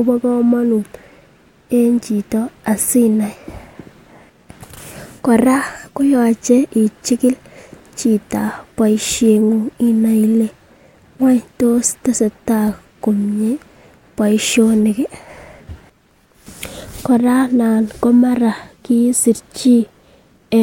kobo komonut en chito asinai kora koyoche ichikil chito bosieng'ung inai ile ngwany tos tesetai komie boisionik ii? Kora nan ko mara kiisir chii